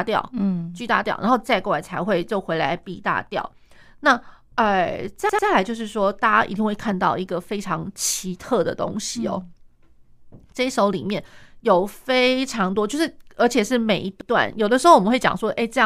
调，嗯，G 大调，然后再过来才会就回来 B 大调。那，哎，再来就是说，大家一定会看到一个非常奇特的东西哦。这一首里面有非常多，就是而且是每一段，有的时候我们会讲说，哎，这